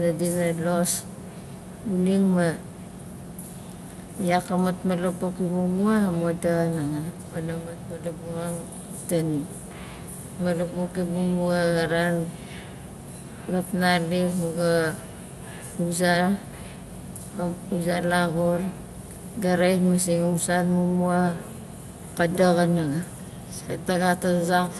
dina los xuning ma, yak a matmalabuk imumua mo daxa hanga pana matmalabuxang taning matmalabuk imumua a ran ga fnalik ma ga uza ga uza laxur ga rain masing a musan mumua ka daxa nanga kait na gat a zan